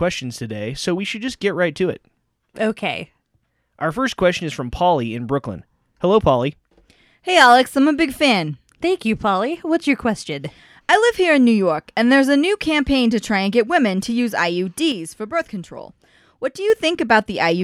questions today, so we should just get right to it. Okay. Our first question is from Polly in Brooklyn. Hello, Polly. Hey, Alex. I'm a big fan. Thank you, Polly. What's your question? I live here in New York, and there's a new campaign to try and get women to use IUDs for birth control. What do you think about the